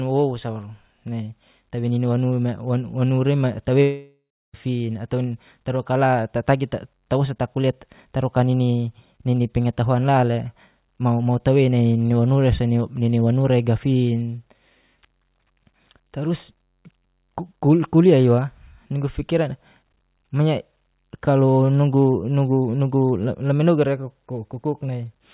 waowosa walo nai, tawenina tawe gafin atau tarokala tatagi tausa takuliah tarokan nini pengetahuan la le, mau tawe nai wanura nini wanura gafin. Tarus kulia jua nugu fikiran nugu lamenuga ira kukuk nai,